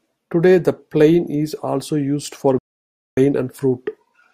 today the plain is also used for grain and fruit.